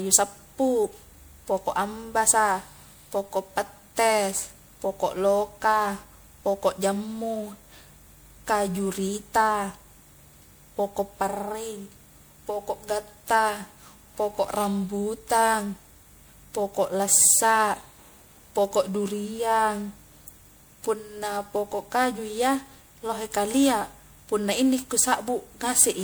kaju sappu, poko ambasa, poko pattes, poko loka, poko jammu, kaju rita, poko parring, poko gatta, poko rambutang, poko lassa, poko durian, punnapoko kaju iya lohe kalia punna inne ku sabbu ngase i.